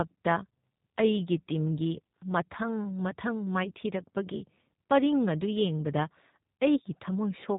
ꯀꯞꯇ ꯑꯩꯒꯤ ꯇꯤꯝꯒꯤ ꯃꯊꯪ ꯃꯊꯪ ꯃꯥꯏꯊꯤꯔꯛꯄꯒꯤ ꯄꯔꯤꯡ ꯑꯗꯨ ꯌꯦꯡꯕꯗ ꯑꯩꯒꯤ ꯊꯝꯃꯣꯏ